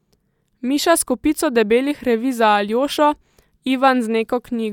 Miša s kopico debelih revij za Aljošo, Ivan z neko knjigo.